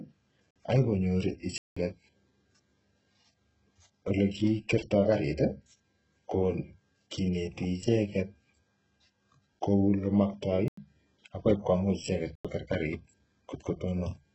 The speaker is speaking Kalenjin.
akoikonyor icheket elekikerto kariti ko kineti icheket kou elemokto akoi komuch icheket koker karit kotkotonon